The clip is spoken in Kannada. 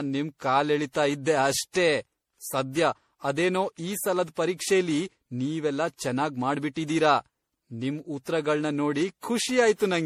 ನಿಮ್ ಕಾಲೆಳಿತಾ ಇದ್ದೆ ಅಷ್ಟೇ! ಸದ್ಯ ಅದೇನೋ ಈ ಸಲದ್ ಪರೀಕ್ಷೆಲಿ ನೀವೆಲ್ಲ ಚೆನಾಗ್ ಮಾಡ್ಬಿಟಿದೀರ, ನಿಮ್ ಉತ್ರಗಳ್ನ ನೋಡಿ ಖುಷಿ ಆಯ್ತು